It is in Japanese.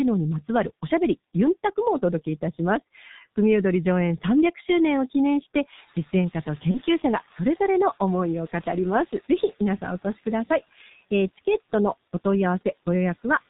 能にまつわるおしゃべりユンタクもお届けいたします組踊り上演300周年を記念して実演家と研究者がそれぞれの思いを語りますぜひ皆さんお越しください、えー、チケットのお問い合わせご予約は